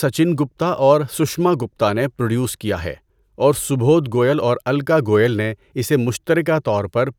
سچن گپتا اور سشما گپتا نے پروڈیوس کیا ہے اور سبودھ گوئل اور الکا گوئل نے اسے مشترکہ طور پر